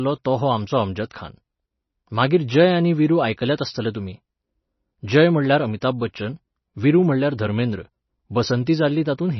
तो हो आमचो अमजद खान. मागीर जय आनी विरु आयकल्यात आसतले तुमी. जय म्हणल्यार अमिताभ बच्चन, विरु म्हणल्यार धर्मेंद्र, बसंती जाल्ली तातूंत